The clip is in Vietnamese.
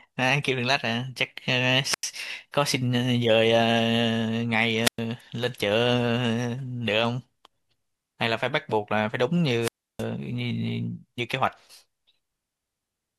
À, kêu đừng lách à, chắc ờ, s- có xin ờ, dời ờ, ngày ờ, lên chợ ờ, được không? Hay là phải bắt buộc là phải đúng như ờ, như, như, như kế hoạch.